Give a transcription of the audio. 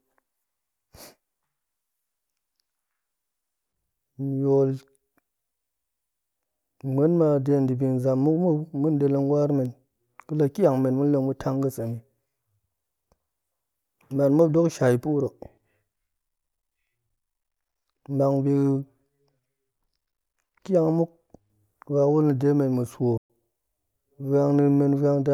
hen yol ma̱ muan ma zam dedibi muk mu tong ma̱ deleng war men ga̱la kiang men ma̱leng tong ma̱ tang ga̱ semi ga̱man ma̱p dok shai puroo, mang bi ga̱ kiang muk wawul ni demen ma̱ swo vuang nien men vuang nda